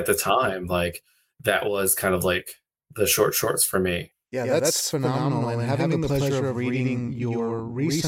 the time, like that was kind of like the short shorts for me. Yeah, that's phenomenal. And having the pleasure of reading your recent